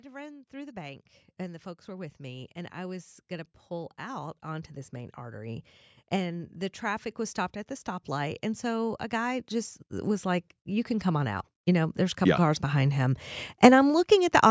to run through the bank and the folks were with me and I was going to pull out onto this main artery and the traffic was stopped at the stoplight and so a guy just was like you can come on out. You know, there's a couple yeah. cars behind him. And I'm looking at the